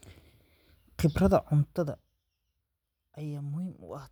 Khibrada cuntada ayaa muhiim u ah